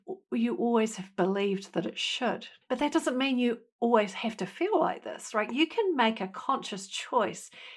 you always have believed that it should but that doesn't mean you always have to feel like this right you can make a conscious choice